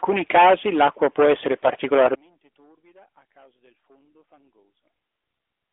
alcuni casi l'acqua può essere particolarmente torbida a causa del fondo fangoso.